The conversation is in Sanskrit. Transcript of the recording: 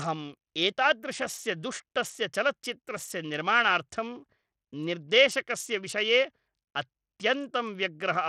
अहं एतादृशस्य दुष्टस्य चलच्चित्रस्य निर्माणार्थं निर्देशकस्य विषये अत्यन्तं व्यग्रः